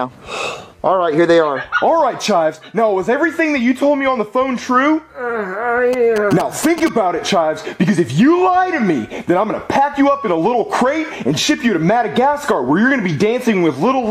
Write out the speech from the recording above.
now. All right, here they are. All right, Jeeves. Now, was everything that you told me on the phone true? Uh, yeah. Now, think about it, Jeeves, because if you lie to me, then I'm going to pack you up in a little crate and ship you to Madagascar, where you're going to be dancing with little